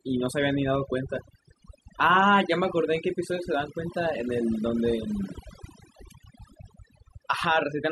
Y no se habían ni dado cuenta. Ah, ya me acordé en qué episodio se dan cuenta en el donde... mm, Ajá, recitan